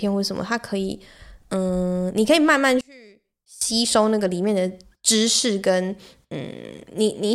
片或者什么，它可以，嗯，你可以慢慢去吸收那个里面的知识跟，嗯，你你